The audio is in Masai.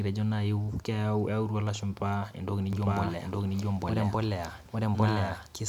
nikitejo nai keyautua lashumbaentoki naijo mbolea, ore mbolea na